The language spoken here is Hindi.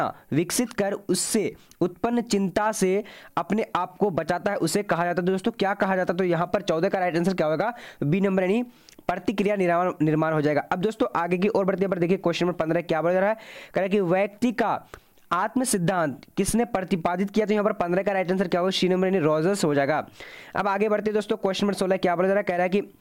विकसित कर उससे उत्पन्न चिंता से अपने आप को बचाता है उसे कहा जाता है दोस्तों क्या कहा जाता है तो यहाँ पर चौदह का राइट आंसर क्या होगा बी नंबर यानी प्रतिक्रिया निर्माण निर्माण हो जाएगा अब दोस्तों आगे की ओर बढ़ते पर देखिए क्वेश्चन नंबर पंद्रह क्या बोल रहा है कह रहा है कि व्यक्ति का आत्म सिद्धांत किसने प्रतिपादित किया तो यहाँ पर पंद्रह का राइट आंसर क्या होगा शी नंबर यानी रॉजर्स हो जाएगा अब आगे बढ़ते दोस्तों क्वेश्चन नंबर सोलह क्या बोला जा रहा है कह रहा है कि